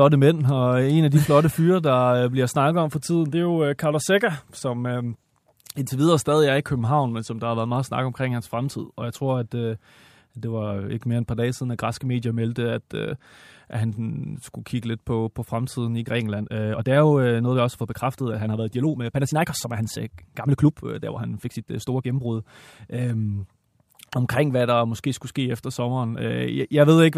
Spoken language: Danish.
flotte mænd, og en af de flotte fyre, der øh, bliver snakket om for tiden, det er jo øh, Carlos Sækker, som øh, indtil videre stadig er i København, men som der har været meget snak omkring hans fremtid. Og jeg tror, at øh, det var ikke mere end et par dage siden, at græske medier meldte, at, øh, at han skulle kigge lidt på, på fremtiden i Grækenland. Øh, og det er jo øh, noget, vi også har fået bekræftet, at han har været i dialog med Panathinaikos, som er hans øh, gamle klub, øh, der hvor han fik sit øh, store gennembrud. Øh, omkring, hvad der måske skulle ske efter sommeren. Øh, jeg ved ikke,